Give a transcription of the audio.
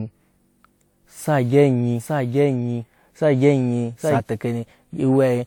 ni sa gyɛp anyi sa teke owɛi